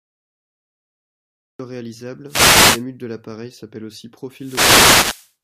réalisables, ou gamut de l'appareil, s'appelle aussi profil de couleur.